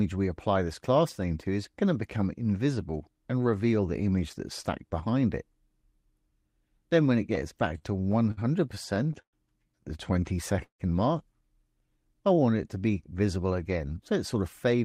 image we apply this class name to is going to become invisible and reveal the image that's stacked behind it. Then when it gets back to 100%, the 20 second mark, I want it to be visible again. So it's sort of fading,